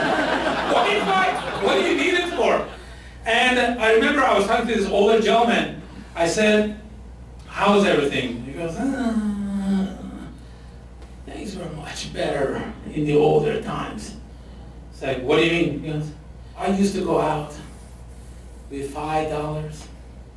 Wi-Fi? What do you need it for? And I remember I was talking to this older gentleman. I said, how's everything? He goes, ah, things were much better in the older times. It's like, what do you mean? He goes, I used to go out with five dollars.